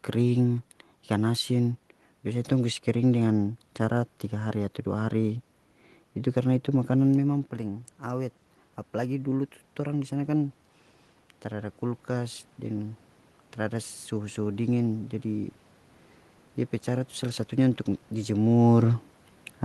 kering ikan asing biasa tong kase kering dengan cara tiga hari atau dua hari itu karna itu makanan memang paling awet apalagi dulu tu torang di sana kan tarada kulkas deng tarada suhu-suhu dingin jadi dia pe cara tu sala satunya untuk dijemur